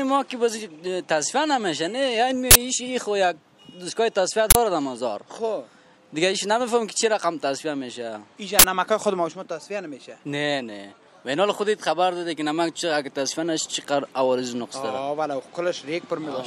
ما که بازی تصفیه نمیشه نه یعنی ایش ای دستگاه تصفیه داره در مزار خب دیگه ایش نمیفهم که چه رقم تصفیه میشه ایجا نمکای خود ما شما تصفیه نمیشه نه نه و خودیت خبر داده که نمک چه اگه تصفنش چقدر آوریز نقص داره آه ولی خب کلش ریک پر میداش